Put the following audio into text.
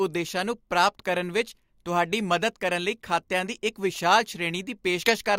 ਉਦੇਸ਼ਾਂ ਨੂੰ ਪ੍ਰਾਪਤ ਕਰਨ ਵਿੱਚ ਤੁਹਾਡੀ ਮਦਦ ਕਰਨ ਲਈ ਖਾਤਿਆਂ ਦੀ ਇੱਕ ਵਿਸ਼ਾਲ ਸ਼੍ਰੇਣੀ ਦੀ ਪੇਸ਼ਕਸ਼